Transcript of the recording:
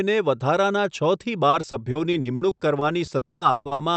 વધારાના છથી બાર સભ્યોની નિમણૂક કરવાની સત્તા આપવામાં